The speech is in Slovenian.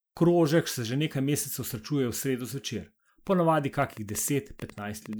Krožek se že nekaj mesecev srečuje v sredo zvečer, ponavadi kakih deset petnajst